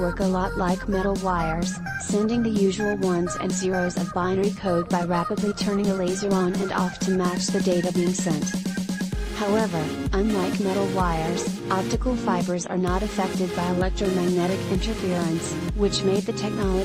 work a lot like metal wires, sending the usual ones and zeros of binary code by rapidly turning a laser on and off to match the data being sent. However, unlike metal wires, optical fibers are not affected by electromagnetic interference, which made the technology